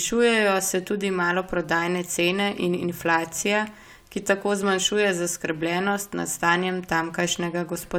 Zvišujejo se tudi maloprodajne cene in inflacija, ki tako zmanjšuje zaskrbljenost nad stanjem tamkajšnjega